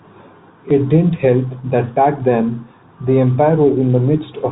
It didn't help that back then the empire was in the midst of